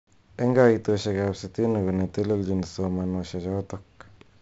Eng kaitoshek ab sitini ko netelejin somanoshechtok.